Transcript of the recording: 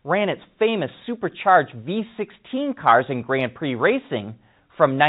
ran its famous supercharged V16 cars in Grand Prix racing from